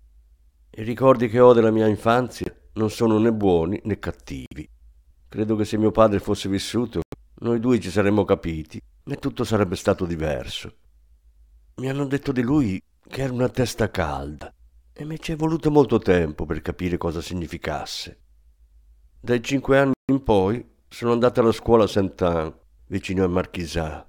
I ricordi che ho della mia infanzia non sono né buoni né cattivi. Credo che se mio padre fosse vissuto, noi due ci saremmo capiti e tutto sarebbe stato diverso. Mi hanno detto di lui che era una testa calda e mi ci è voluto molto tempo per capire cosa significasse. Dai cinque anni in poi sono andata alla scuola a Saint-Anne, vicino a Marchisat.